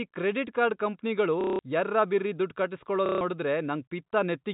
credit card ಕಂಪ್ನಿಗಳು ಯರ್ರಾಬಿರ್ರಿ ದುಡ್ಡ್ ಕಟ್ಟುಸ್ಕೊಳೋದ್ ನೋಡ್ದ್ರೆ ನಂಗ್ ಪಿತ್ತ